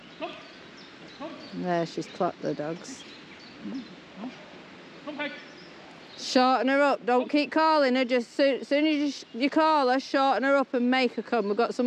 There, she's clapped the dogs. Shorten her up. Don't keep calling her. Just soon, soon as you, you call her, shorten her up and make her come. We've got some